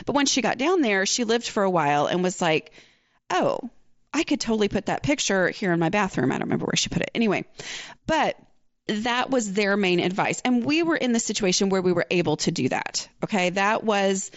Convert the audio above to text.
but when she got down there she lived for a while and was like oh i could totally put that picture here in my bathroom i don't remember where she put it anyway but that was their main advice. And we were in the situation where we were able to do that. Okay. That was